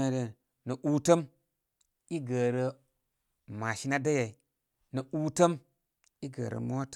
nayryə ai nə' utəm i gərə machine aa dəy ai, nə' utəm i gərə mota,